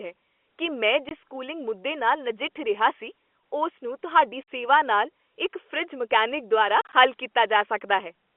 ਹੈ ਕਿ ਮੈਂ ਜਿਸ ਕੂਲਿੰਗ ਮੁੱਦੇ ਨਾਲ ਨਜਿੱਠ ਰਿਹਾ ਸੀ, ਉਸ ਨੂੰ ਤੁਹਾਡੀ ਸੇਵਾ ਨਾਲ ਇੱਕ ਫਰਿੱਜ ਮਕੈਨਿਕ ਦੁਆਰਾ ਹੱਲ ਕੀਤਾ ਜਾ ਸਕਦਾ ਹੈ।